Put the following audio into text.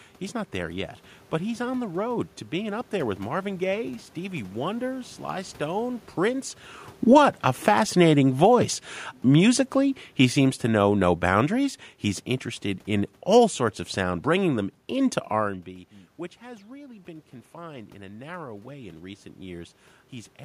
He's not there yet, but he's on the road to being up there with Marvin Gaye, Stevie Wonder, Sly Stone, Prince. What a fascinating voice. Musically, he seems to know no boundaries. He's interested in all sorts of sound, bringing them into R&B, mm. which has really been confined in a narrow way in recent years. He's